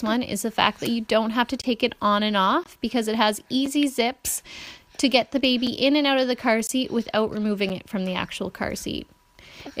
one is the fact that you don't have to take it on and off because it has easy zips to get the baby in and out of the car seat without removing it from the actual car seat.